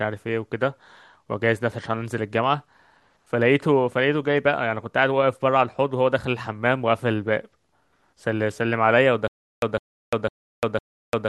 عارف ايه وكده وأجهز نفسي عشان أنزل الجامعة فلقيته فلقيته جاي بقى يعني كنت قاعد واقف بره على الحوض وهو داخل الحمام وقافل الباب سل- سلم عليا ودخل